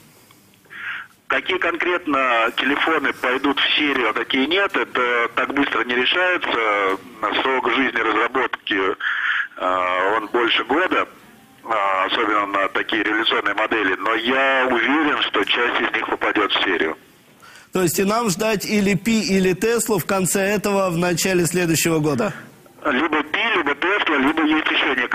Какие конкретно телефоны пойдут в серию, а какие нет, это так быстро не решается. Срок жизни разработки, э, он больше года а, особенно на такие революционные модели, но я уверен, что часть из них попадет в серию. То есть и нам ждать или Пи, или Теслу в конце этого, в начале следующего года? Либо Пи, либо Тесла, либо есть еще некоторое